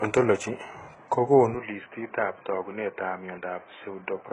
ontology kokoonu listiitab taakunetaab myodap pseudoprogeria.